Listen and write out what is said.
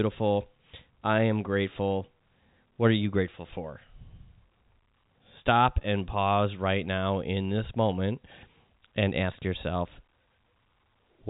beautiful. I am grateful. What are you grateful for? Stop and pause right now in this moment and ask yourself,